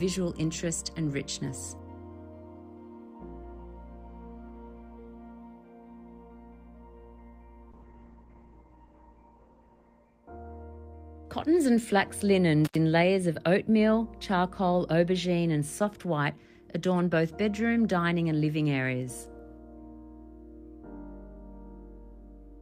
visual interest and richness. Cottons and flax linens in layers of oatmeal, charcoal, aubergine, and soft white adorn both bedroom, dining, and living areas.